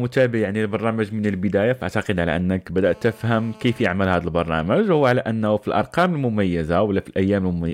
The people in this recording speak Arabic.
متابع يعني البرنامج من البداية فأعتقد على أنك بدأت تفهم كيف يعمل هذا البرنامج وعلى أنه في الأرقام المميزة ولا في الأيام